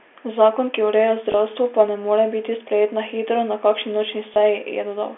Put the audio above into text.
Zakon, ki ureja zdravstvo, pa ne more biti sprejet na hitro, na kakšni nočni seji, je dodal.